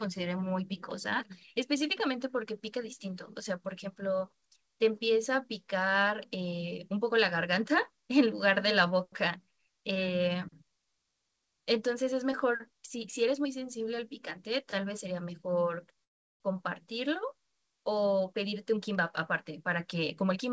consideré muy picosa, específicamente porque pica distinto, o sea, por ejemplo, te empieza a picar eh, un poco la garganta en lugar de la boca. eh, entonces es mejor, si, si eres muy sensible al picante, tal vez sería mejor compartirlo o pedirte un kimbap aparte, para que como el